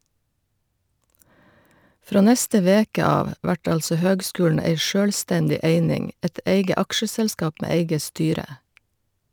Frå neste veke av vert altså høgskulen ei sjølvstendig eining, eit eige aksjeselskap med eige styre.